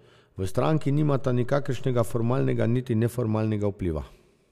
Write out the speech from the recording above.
V stranki nimata nikakršnega formalnega niti neformalnega vpliva.